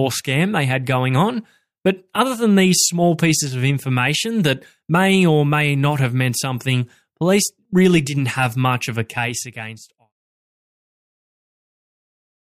ore scam they had going on. But other than these small pieces of information that may or may not have meant something, police really didn't have much of a case against either of the men. One other little